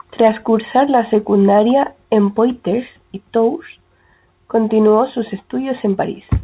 Tras cursar la secundaria en Poitiers y Tours continuó sus estudios en París.